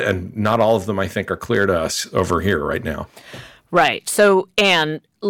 and not all of them I think are clear to us over here right now. Right. So, and